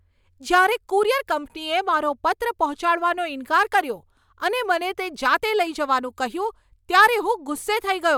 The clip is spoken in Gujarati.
જ્યારે કુરિયર કંપનીએ મારો પત્ર પહોંચાડવાનો ઈન્કાર કર્યો અને મને તે જાતે લઈ જવાનું કહ્યું ત્યારે હું ગુસ્સે થઈ ગયો.